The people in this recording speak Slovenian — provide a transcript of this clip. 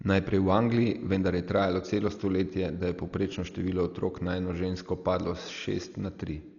Najprej v Angliji, vendar je trajalo celo stoletje, da je povprečno število otrok na eno žensko padlo s šest na tri.